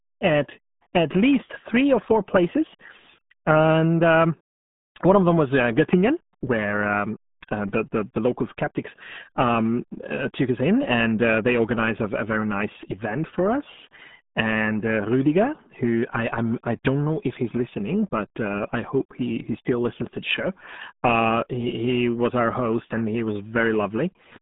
at at least three or four places. And um, one of them was uh, Göttingen, where um, uh, the, the, the local skeptics um, uh, took us in, and uh, they organized a, a, very nice event for us. And uh, Rüdiger, who I I'm, I don't know if he's listening, but uh, I hope he he still listens to the show. Uh, he he was our host and he was very lovely.